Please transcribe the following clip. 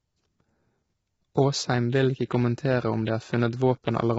Aasheim vil ikke kommentere om det er funnet våpen eller